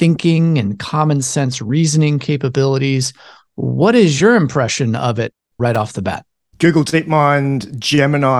thinking and common sense reasoning capabilities. What is your impression of it right off the bat? Google DeepMind Gemini